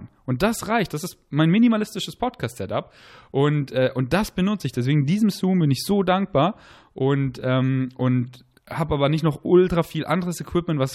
Und das reicht. Das ist mein minimalistisches Podcast-Setup. Und, äh, und das benutze ich. Deswegen diesem Zoom bin ich so dankbar. Und, ähm, und habe aber nicht noch ultra viel anderes Equipment, was